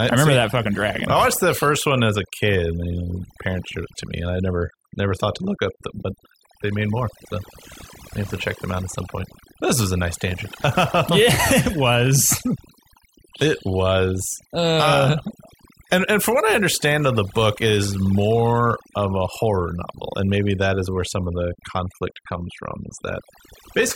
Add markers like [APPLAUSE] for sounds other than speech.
I, I remember see, that fucking dragon. I watched the first one as a kid, and the parents showed it to me, and I never never thought to look up the, what they made more. So we have to check them out at some point. This was a nice tangent. [LAUGHS] yeah, it was. It was. Uh, uh, and and from what I understand of the book, is more of a horror novel, and maybe that is where some of the conflict comes from. Is that basically